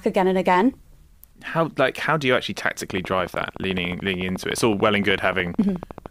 again and again. How like how do you actually tactically drive that leaning leaning into it? It's all well and good having mm-hmm